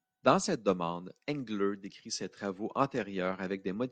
Dans cette demande, Engler décrit ses travaux antérieurs avec des